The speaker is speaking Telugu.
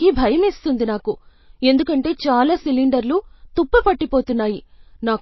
భయమేస్తుంది నాకు. ఎందుకంటే చాలా సిలిండర్లు తుప్పు పట్టిపోతున్నాయి, నాకు